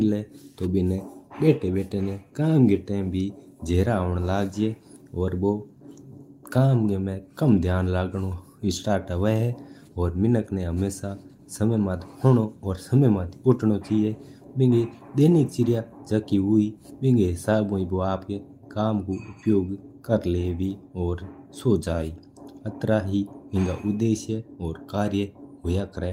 सहीं काम कौं